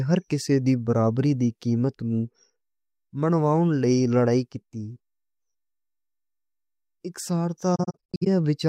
ہر کسے دی برابری دی قیمت منوان لئی لڑائی کِتی۔ اکساریتا ایہ وچار